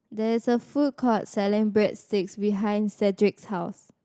there is a food court selling Breadsticks behind Sedrick's house